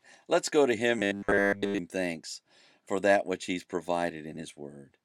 let's go to Him in prayer and give Him thanks for that which He's provided in His Word.